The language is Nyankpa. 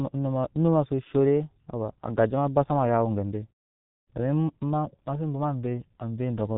nummɔ zushoi de agajema basama yawo gebe domin mase mase bwama amvɛi dukkɔ